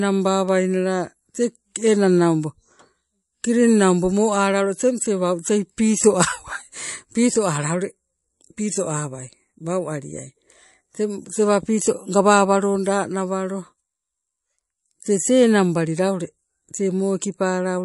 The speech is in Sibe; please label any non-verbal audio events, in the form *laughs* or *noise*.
enang bawainala tee enang nabo kilin nabo moala teng tee wau tei piito awai *laughs* piito ala ule piito awai wau aliai. Teng tewa piito gawa waloda nawalo tete enang balila ule, tee moo ikipala